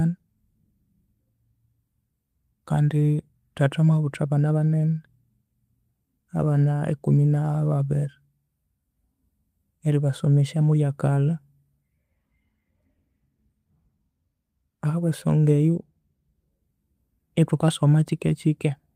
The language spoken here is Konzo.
kandi thatha mwabutha abana banene abana ikumi na babiri eribasomesya muryakalha ahabwa esonga eyu ethukasoma kike kike